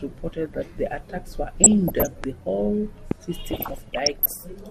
reported that the attacks were "aimed at the whole system of dikes".